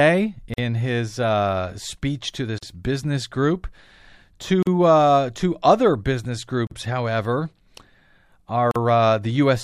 today in his uh, speech to this business group. To uh, to other business groups, however, are uh, the U.S.